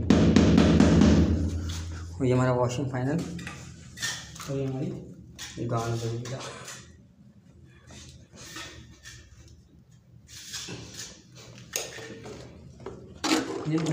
ये हमारा washing final और ये हमारी गाँव